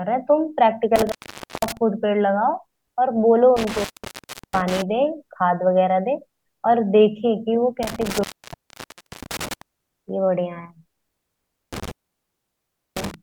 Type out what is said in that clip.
रहा है तुम प्रैक्टिकल खुद पेड़ लगाओ और बोलो दे खाद वगैरह दे और देखे कि वो ये बढ़िया है